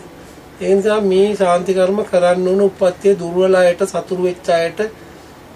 ඒ නිසා මේ ශාන්ති කර්ම කරන්න ඕන උප්පත්තිය දුර්වල අයට සතුරු වෙච්ච අයට